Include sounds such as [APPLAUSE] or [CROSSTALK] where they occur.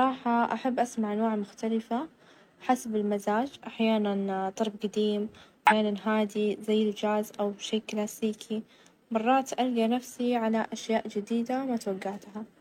أحب الموسيقى الهادية مثل: الجاز ،أو الكلاسيكية، تعجبني لأنها تساعدني على الاسترخاء ،والتركيز ،وتعطيني جو مريح ،وبالاضافة إلى ذلك [HESITATION] تعبيرها الفني، وعمقها يعجبني جدا.